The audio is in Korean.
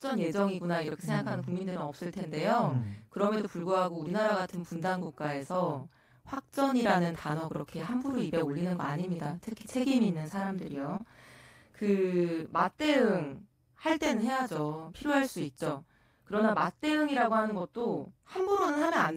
예정이구나 이렇게 생각하는 음. 국민들은 없을 텐데요. 음. 그럼에도 불구하고 우리나라 같은 분단 국가에서 확전이라는 단어 그렇게 함부로 입에 올리는 거 아닙니다. 특히 책임 있는 사람들이요. 그 맞대응 할 때는 해야죠. 필요할 수 있죠. 그러나 맞대응이라고 하는 것도 함부로는 하면 안